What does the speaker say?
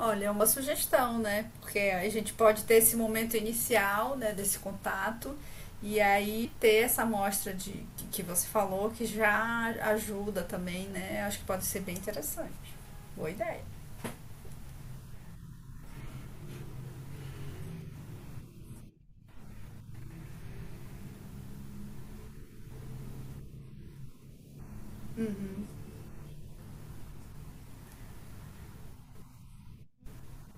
Olha, é uma boa sugestão, né? Porque a gente pode ter esse momento inicial, né, desse contato, e aí ter essa amostra de, que, que você falou, que já ajuda também, né? Acho que pode ser bem interessante. Boa ideia.